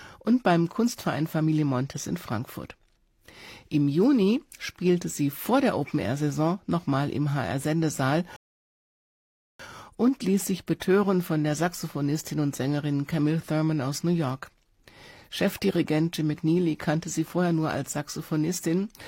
und beim Kunstverein Familie Montes in Frankfurt. Im Juni spielte sie vor der Open-Air-Saison nochmal im HR-Sendesaal und ließ sich betören von der Saxophonistin und Sängerin Camille Thurman aus New York. Chefdirigent Jim McNeely kannte sie vorher nur als Saxophonistin,